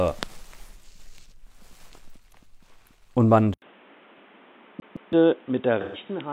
So. Und man möchte mit der rechten